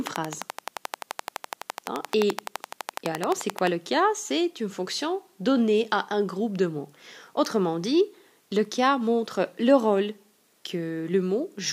phrase. Hein, et, et alors, c'est quoi le cas C'est une fonction donnée à un groupe de mots. Autrement dit, le cas montre le rôle que le mot